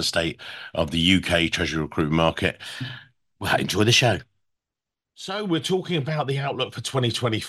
state of the UK Treasury recruitment market. Well, enjoy the show. So, we're talking about the outlook for 2024.